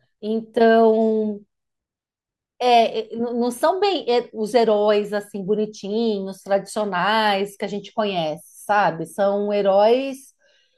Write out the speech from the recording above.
Então, é, é, n- não são bem é, os heróis assim bonitinhos, tradicionais que a gente conhece, sabe? São heróis,